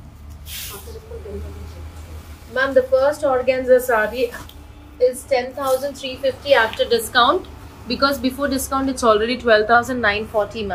Ma'am, the first organza saree is 10,350 after discount because before discount it's already 12,940,